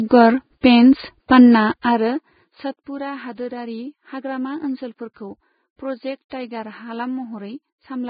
बांधवगढ़, पेंच, पन्ना आरो सतपुड़ा हादोरारि हाग्रामा ओनसोलफोरखौ प्रोजेक्ट टाइगार हालाम महरै